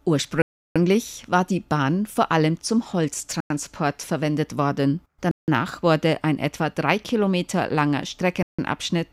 Ursprünglich war die Bahn vor allem zum Holztransport verwendet worden. Danach wurde ein etwa drei Kilometer langer Streckenabschnitt